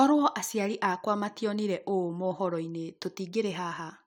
Korũo aciari akwa mationire ũũ mohoro-inĩ tũtingĩrĩ haha